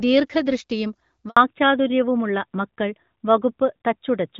ദീർഘദൃഷ്ഠിയും വാക്ചാതുര്യവുമുള്ള മക്കൾ വകുപ്പ് തച്ചുടച്ചു